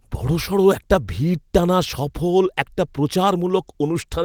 বড়সড় একটা ভিড় টানা সফল একটা প্রচারমূলক অনুষ্ঠানের